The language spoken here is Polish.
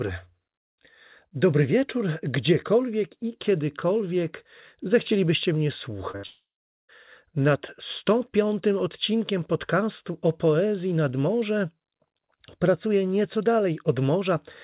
Dobry wieczór, gdziekolwiek i kiedykolwiek zechcielibyście mnie słuchać. Nad 105. odcinkiem podcastu o poezji nad morze pracuję nieco dalej od morza,